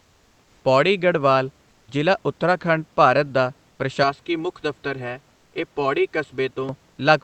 ਪੌੜੀ ਗੜ੍ਹਵਾਲ ਜ਼ਿਲ੍ਹਾ, ਉੱਤਰਾਖੰਡ, ਭਾਰਤ ਦਾ ਪ੍ਰਸ਼ਾਸਕੀ ਮੁੱਖ ਦਫ਼ਤਰ ਹੈ, ਇਹ ਪੌੜੀ ਕਸਬੇ ਤੋਂ ਲਗਭਗ